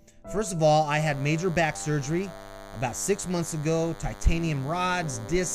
First of all, I had major back surgery about six months ago, titanium rods, discs,